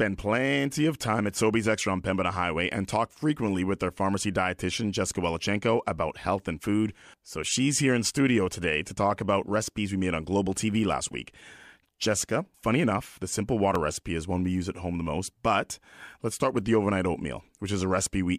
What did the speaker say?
spend plenty of time at Sobeys Extra on Pembina Highway and talk frequently with their pharmacy dietitian, Jessica Welachenko, about health and food. So she's here in studio today to talk about recipes we made on Global TV last week. Jessica, funny enough, the simple water recipe is one we use at home the most, but let's start with the overnight oatmeal, which is a recipe we